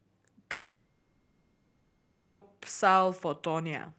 Samgeyopsal for Tonia